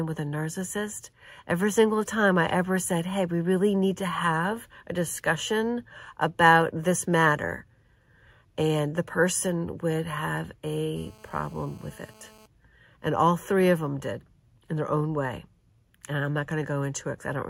with a narcissist. Every single time I ever said, hey, we really need to have a discussion about this matter, and the person would have a problem with it. And all three of them did in their own way. And I'm not going to go into it because I don't